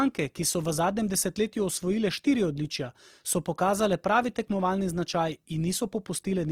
Španke, ki so v zadnjem desetletju osvojile štiri odličja, so pokazale pravi tekmovalni značaj in niso popustile